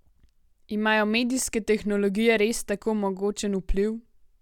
Imajo medijske tehnologije res tako mogočen vpliv?